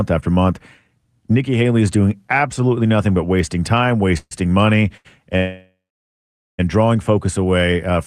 after month Nikki Haley is doing absolutely nothing but wasting time, wasting money, and drawing focus away uh,